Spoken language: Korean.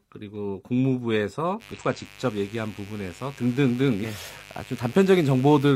그리고 국무부에서 그리고 트럼프가 직접 얘기한 부분에서 등등등 아주 단편적인 정보들을